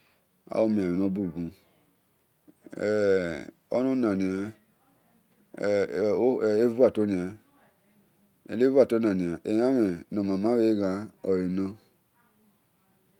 eeh onanani a eni evuator elamhen nomama woghan